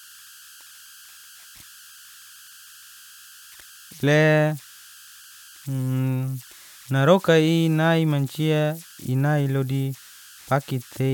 le naroka nai mancia inai lodi